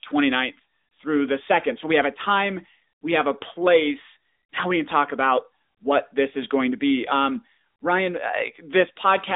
29th through the 2nd. So we have a time we have a place. Now we can talk about what this is going to be. Um, Ryan, uh, this podcast